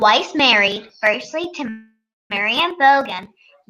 twice married, firstly to Miriam Bogen and